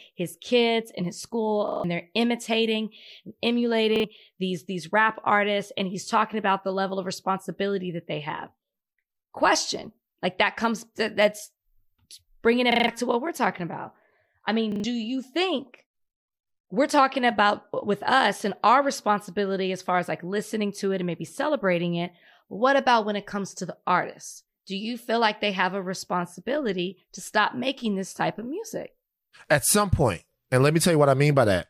his kids and his school and they're imitating and emulating these these rap artists and he's talking about the level of responsibility that they have question like that comes that's bringing it back to what we're talking about i mean do you think we're talking about with us and our responsibility as far as like listening to it and maybe celebrating it. What about when it comes to the artists? Do you feel like they have a responsibility to stop making this type of music? At some point, and let me tell you what I mean by that,